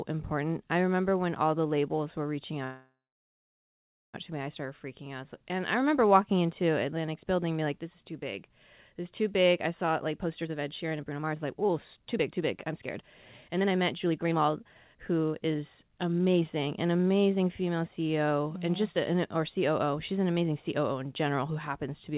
important. I remember when all the labels were reaching out to me, I started freaking out, and I remember walking into Atlantic's building, be like, "This is too big." This is too big. I saw like posters of Ed Sheeran and Bruno Mars. I was like, oh, too big, too big. I'm scared. And then I met Julie Greenwald, who is amazing, an amazing female CEO, mm-hmm. and just an or COO. She's an amazing COO in general, who happens to be